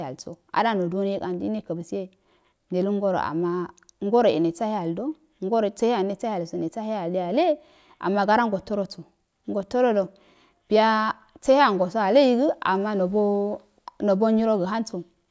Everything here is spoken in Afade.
alsio ada nodone ka nduwe ne kufu sihe neluwe nekefu sihe nelungoro ama ngoro e nesahe alido sahalu alle ama gara sotodoso notododo biya sehengo alle yega amma nobo nonyiro go hanso,